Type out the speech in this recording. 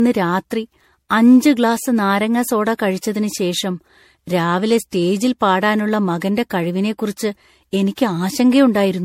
രാത്രി അഞ്ച്‌ ഗ്ലാസ് നാരങ്ങ സോഡ കഴിച്ചതിന് ശേഷം രാവിലെ സ്റ്റേജിൽ പാടാനുള്ള മകന്‍റെ കഴിവിനെക്കുറിച്ച് എനിക്ക് ആശങ്കയുണ്ടായിരുന്നു